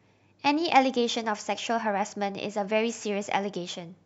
any allegation of sexual harassment is a very serious allegation